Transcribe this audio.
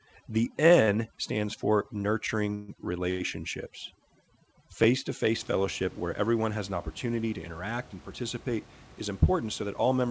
The N stands for nurturing relationships. Face to face fellowship where everyone has an opportunity to interact and participate is important so that all members